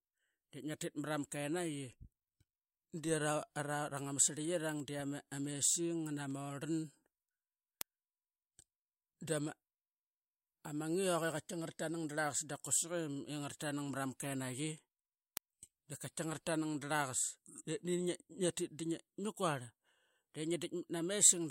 ip ngiltit mara ma kenaqi dia arang ama sriqiqira dia ama essing ngana ma oran dama ngiok i qati nguratang draqas dap kuasik ingaratang mara ma kenayi, dap kati ngaratang draqas nani natit diniquar dikmat nama essing